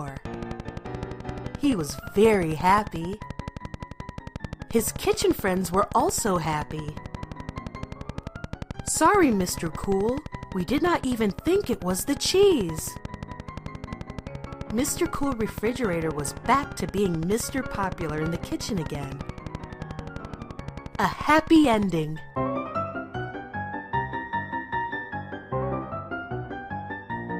He was very happy. His kitchen friends were also happy. Sorry, Mr. Cool, we did not even think it was the cheese. Mr. Cool Refrigerator was back to being Mr. Popular in the kitchen again. A happy ending.